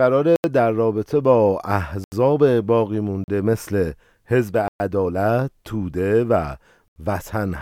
قراره در رابطه با احزاب باقی مونده مثل حزب عدالت، توده و وطن